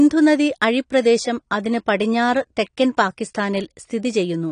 സിന്ധു നദി അഴിപ്രദേശംഅതിനു പടിഞ്ഞാറ് തെക്കൻ പാകിസ്ഥാനിൽ സ്ഥിതിചെയ്യുന്നു.